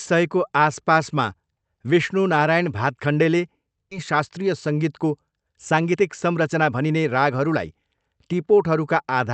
सयको आसपासमा, विष्णु नारायण भातखण्डेले शास्त्रीय सङ्गीतको साङ्गीतिक संरचना भनिने रागहरूलाई टिपोटहरूका